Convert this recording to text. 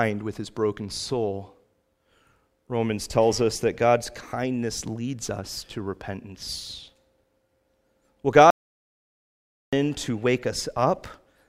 with his broken soul. Romans tells us that God's kindness leads us to repentance. Well, God sin to wake us up.